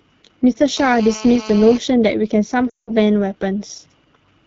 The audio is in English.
Mister Shah dismissed the notion that we can somehow ban weapons